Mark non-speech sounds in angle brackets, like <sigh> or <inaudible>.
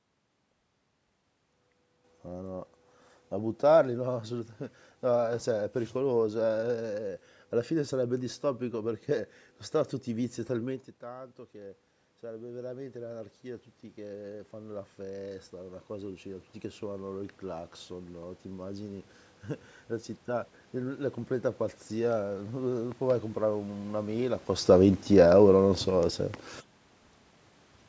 Ah, no, A buttarli? No, <laughs> assolutamente. no, eh, cioè, è pericoloso. eh, eh, alla fine sarebbe distopico perché costava tutti i vizi talmente tanto che sarebbe veramente l'anarchia, tutti che fanno la festa, una cosa lucida, tutti che suonano il clacson, no? Ti immagini <laughs> la città, il- la completa pazzia. <laughs> Dopo vai a comprare un- una mela, costa 20 euro, non so. se-